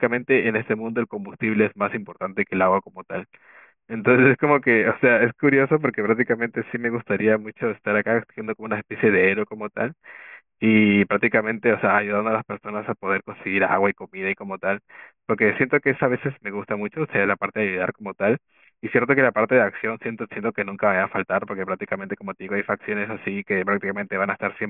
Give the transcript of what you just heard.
prácticamente en este mundo el combustible es más importante que el agua como tal. Entonces es como que, o sea, es curioso porque prácticamente sí me gustaría mucho estar acá haciendo como una especie de héroe como tal y prácticamente, o sea, ayudando a las personas a poder conseguir agua y comida y como tal, porque siento que esa a veces me gusta mucho, o sea, la parte de ayudar como tal, y cierto que la parte de acción siento, siento que nunca me va a faltar, porque prácticamente, como te digo, hay facciones así que prácticamente van a estar siempre